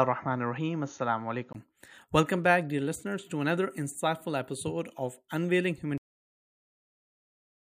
ar-Rahman ar-Rahim. Assalamu alaikum. Welcome back, dear listeners, to another insightful episode of Unveiling Human